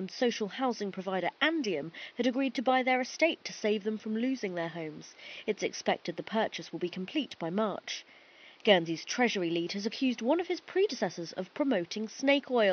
social housing provider Andium had agreed to buy their estate to save them from losing their homes. It's expected the purchase will be complete by March. Guernsey's Treasury lead has accused one of his predecessors of promoting snake oil.